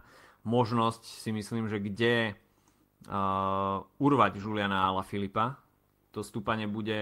možnosť, si myslím, že kde eh, urvať Juliana Ala Filipa. To stúpanie bude